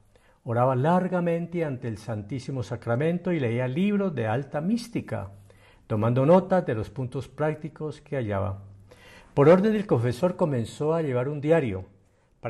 Oraba largamente ante el Santísimo Sacramento y leía libros de alta mística, tomando nota de los puntos prácticos que hallaba. Por orden del confesor comenzó a llevar un diario para